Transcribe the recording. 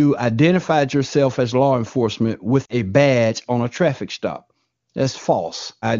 identified yourself as law enforcement with a badge on a traffic stop. That's false. I